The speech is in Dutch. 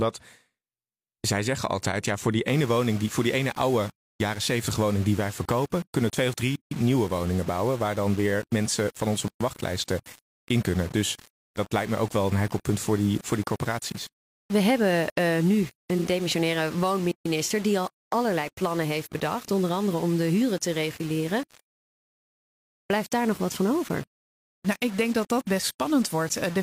Omdat zij zeggen altijd, ja, voor die ene woning, die, voor die ene oude jaren 70 woning die wij verkopen, kunnen twee of drie nieuwe woningen bouwen. Waar dan weer mensen van onze wachtlijsten in kunnen. Dus dat lijkt me ook wel een heikel punt voor die, voor die corporaties. We hebben eh, nu een demissionaire woonminister die al allerlei plannen heeft bedacht. Onder andere om de huren te reguleren. Blijft daar nog wat van over? Nou, ik denk dat dat best spannend wordt. Eh, de